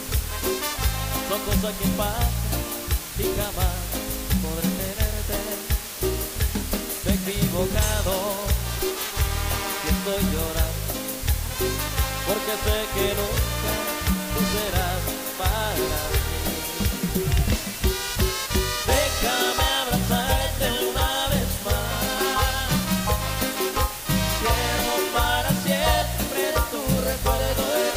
Son cosas que pasan y jamás equivocado y estoy llorando porque sé que nunca tú serás para